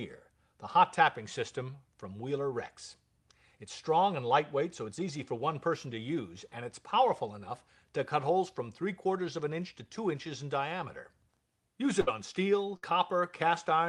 here, the hot tapping system from Wheeler Rex. It's strong and lightweight, so it's easy for one person to use, and it's powerful enough to cut holes from three quarters of an inch to two inches in diameter. Use it on steel, copper, cast iron,